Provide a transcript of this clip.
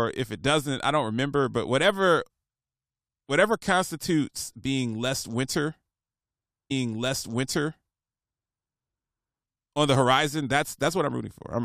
if it doesn't, I don't remember. But whatever whatever constitutes being less winter on the horizon, that's that's what I'm rooting for. I'm